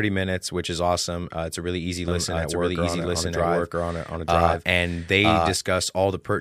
minutes, which is awesome. Uh, it's a really easy listen at work or on a, on a drive. Uh, and they discuss all the